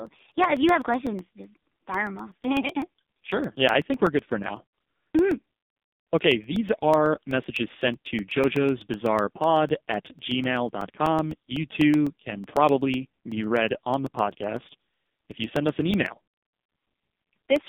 yeah, if you have questions, just fire them off. sure. Yeah, I think we're good for now. Mm-hmm. Okay, these are messages sent to Jojo's Bizarre Pod at gmail.com. You too can probably be read on the podcast if you send us an email this